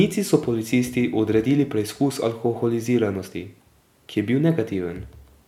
Voznici so policisti odredili preizkus alkoholiziranosti, ki je bil negativen.